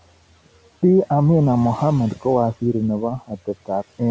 Bi Amina Mohammed kowaziri nebo atebtak